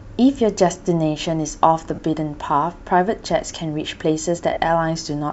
if your destination is off the beaten path private jets can reach places that airlines do not